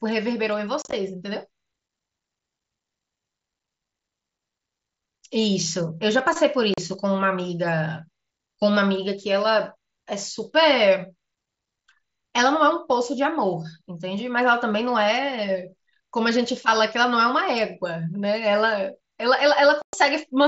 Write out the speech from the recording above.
reverberou em vocês, entendeu? Isso. Eu já passei por isso com uma amiga, com uma amiga que ela é super, ela não é um poço de amor, entende? Mas ela também não é, como a gente fala que ela não é uma égua, né? Ela, ela, ela, ela consegue manter